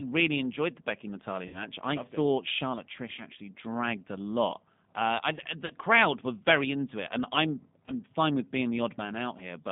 really enjoyed the Becky Natalia match. I Loved thought it. Charlotte Trish actually dragged a lot. Uh, I, the crowd were very into it, and I'm I'm fine with being the odd man out here, but